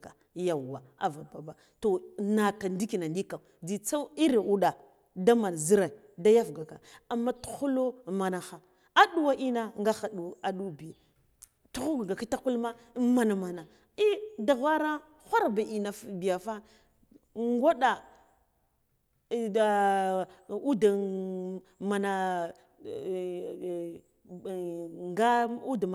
yauwa av babba toh naka ndikhina nika njitsa iri wuɗa daman zhira da yafgaka amma tukhulo mankha aɗuwo ina ngakha aɗuwo aɗuwo bi tukhu nga kitakul ma man mana ei dughawara ghwarba ghwarbiya inafa gwaɗa ude mana nga ud